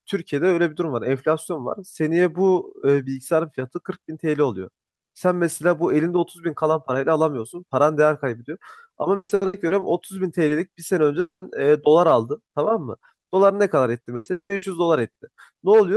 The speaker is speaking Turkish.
Türkiye'de öyle bir durum var. Enflasyon var. Seneye bu e, bilgisayarın fiyatı 40 bin TL oluyor. Sen mesela bu elinde 30 bin kalan parayla alamıyorsun. Paran değer kaybediyor. Ama mesela örnek veriyorum 30 bin TL'lik bir sene önce e, dolar aldın. Tamam mı? Dolar ne kadar etti mesela? 500 dolar etti. Ne oluyor?